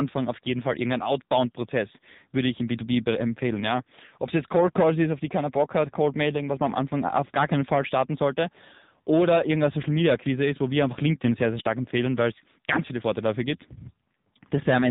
Anfang auf jeden Fall irgendein Outbound-Prozess würde ich im B2B empfehlen. Ja. Ob es jetzt Cold Calls ist, auf die keiner Bock hat, Cold Mailing, was man am Anfang auf gar keinen Fall starten sollte, oder irgendeine Social-Media-Akquise ist, wo wir einfach LinkedIn sehr, sehr stark empfehlen, weil es ganz viele Vorteile dafür gibt. Das sei am Ende